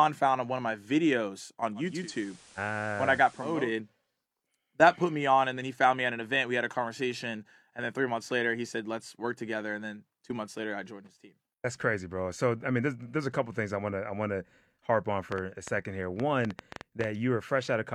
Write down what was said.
found on one of my videos on YouTube uh. when I ah. got promoted. That put me on, and then he found me at an event. We had a conversation, and then three months later, he said, "Let's work together." And then two months later, I joined his team. That's crazy, bro. So I mean, there's there's a couple things I wanna I wanna harp on for a second here. One, that you were fresh out of